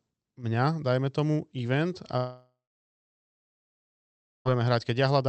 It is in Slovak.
mňa, dajme tomu, event, aby budeme hrať, keď ja hľadám